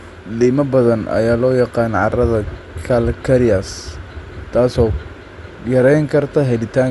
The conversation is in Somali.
lime badan ayaa loo yaqaan carrada calcareous, taas oo yarayn karta helitaanka